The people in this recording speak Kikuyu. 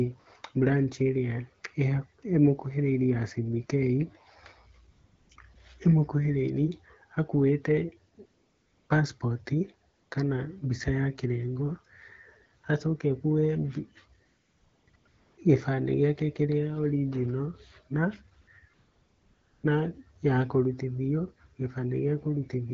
branch ĩrĩa ĩmũkuhĩrĩirie ya CBK ĩmũkuhĩrĩirie akuĩte passport kana mbica ya kĩrengo, acoke akue gĩbandĩ gĩake kĩrĩa original na ya kũrutithio, gĩbandĩ gĩa kũrutithio,